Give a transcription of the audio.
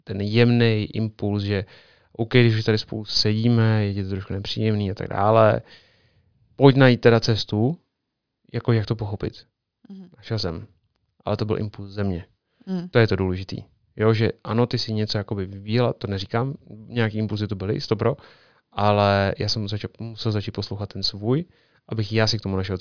ten jemný impuls, že OK, když už tady spolu sedíme, je to trošku nepříjemný a tak dále, pojď najít teda cestu, jako jak to pochopit. Mm. Šel jsem. Ale to byl impuls ze mě. Mm. To je to důležitý. Jo, že ano, ty si něco jakoby vyvíjela, to neříkám, nějaký impulzy to byly, to pro, ale já jsem začal, musel začít poslouchat ten svůj, abych já si k tomu našel